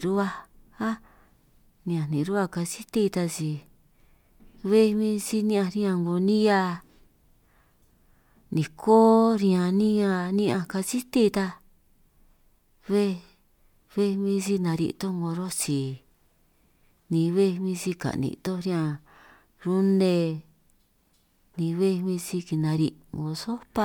ruhuaj áj, ni'ñanj nin' ruhua kasiti ta si béj bin si ni'ñanj riñan 'ngo nihia niko riñan ni'ñanj kasiti ta, béj bin si nari' toj 'ngo rosi béj ni huin si ka'nin' toj riñan rune, ni béj huin si kinari' 'ngo sopa